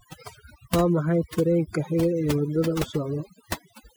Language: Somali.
Waa maxay tareenka xiga ee waddada u socda?